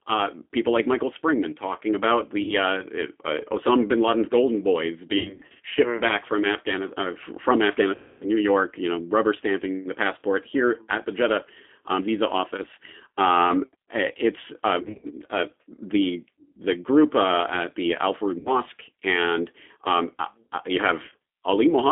uh, people like Michael Springman talking about the uh, uh, uh Osama bin Laden's Golden Boys being shipped mm. back from Afghanistan from Afghanistan New York. You know, rubber stamping the passport here at the Jeddah um, visa office. Um, it's um, uh, the the group uh, at the Al Farouk Mosque, and um, mm-hmm. uh, you have Ali Mohammed